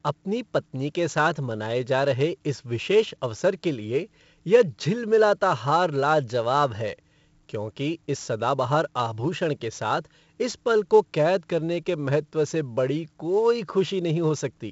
अपनी पत्नी के साथ मनाए जा रहे इस विशेष अवसर के लिए यह झिलमिलाता हार लाजवाब है क्योंकि इस सदाबहार आभूषण के साथ इस पल को कैद करने के महत्व से बड़ी कोई खुशी नहीं हो सकती।